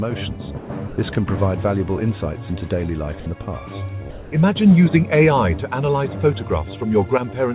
emotions. This can provide valuable insights into daily life in the past. Imagine using AI to analyze photographs from your grandparents'